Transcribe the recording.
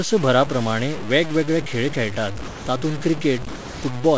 वर्सभराप्रमाणें वेगवेगळे खेळ खेळटात, तातूंत क्रिकेट, फुटबाॅल,